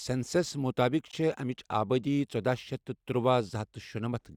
census مُطٲبِق چھےٚ اَمِچ آبٲدی ژٔداہ شیتھ تہٕ تٔرۄاہ، زٕ ہتھ شُنمنتھ